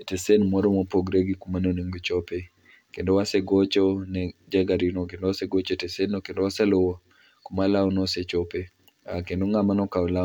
e tesend moro mopogore gi kaka ne owinjo ochope kendo wasegochone ja gari no kendo osegoch e tesend no kendo waseluo kama lao no osechope, kendo ng'ama nokao